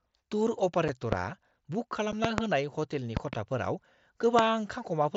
tour अपारेटरा book खालामना होनाय ह'टेलनि खथाफोराव गोबां खांखमाफोर